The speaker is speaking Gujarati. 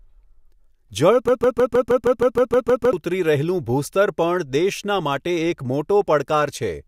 જળ ઉતરી રહેલું ભૂ સ્તર પણ દેશના માટે એક મોટો પડકાર છે.